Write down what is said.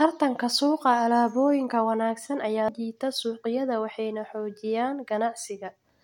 Tartanka Suuqa Alaabooyinka wanaagsan ayaa jiita suuqyada waxayna xoojiyaan ganacsiga.